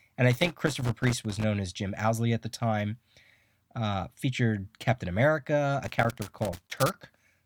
And I think Christopher Priest was known as Jim Owsley at the time. Uh, featured Captain America, a character called Turk,